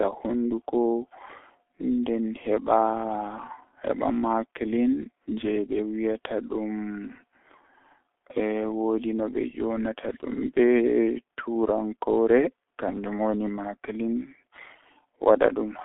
tati nay joye jweego, hoonde jweetati. Woodi bo jei mi wiyata, hoonde go'o hoonde, bee hoonde tati nay tati